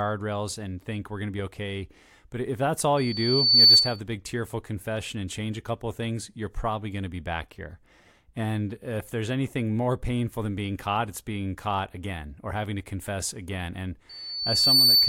guardrails and think we're going to be okay but if that's all you do, you know, just have the big tearful confession and change a couple of things, you're probably going to be back here. And if there's anything more painful than being caught, it's being caught again or having to confess again. And as someone that